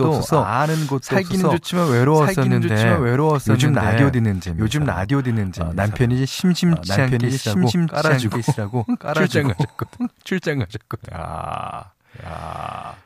아는 곳도 없어서 살기는 좋지만 외로웠었는데 요즘 라디오 듣는 재미에 살아요. 어, 남편이 심심치 않게 있으라고 깔아주고 출장 가셨거든. 야.